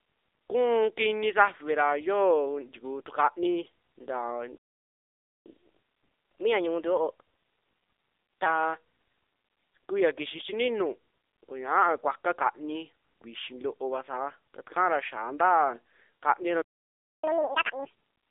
Kuu kini safira xioo ntikuu tu kani ntaa, mia ñu'untu yoo taa kuiya kixi chininu koñaa kuakua kaani, vixii loova saa ta ta'ara yaa ntaa kanii ra nuni ni'i takaa kani,